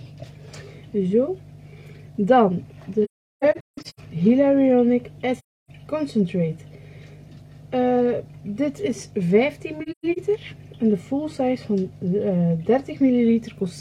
Zo. Dan de Hugens Hilarionic Acid Concentrate. Eh, dit is 15 milliliter. En de full size van 30 milliliter kost